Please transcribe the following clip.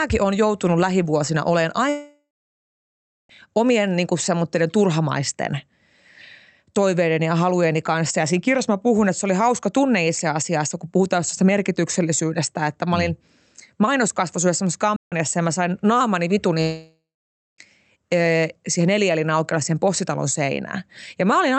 mäkin on joutunut lähivuosina olemaan aika omien niinku semmoitteiden turhamaisten – toiveiden ja halujeni kanssa. Ja siinä kirjassa mä puhun, että se oli hauska tunne itse asiassa, kun puhutaan tästä merkityksellisyydestä, että mä olin mm. mainoskasvatusyhdessä kampanjassa ja mä sain naamani vitun siihen nelielin aukella siihen postitalon seinään. Ja mä olin